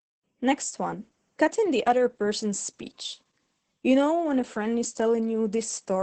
Next one cutting the other person's speech. You know, when a friend is telling you this